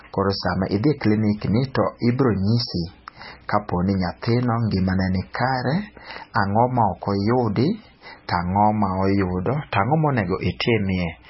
Koro sama idhi e klinik ni to ibiro nyisi kapo ni nyathino ngimane ni kare, ang'o ma ok oyudi, ang'o ma oyudo to ang'o ma onego itimie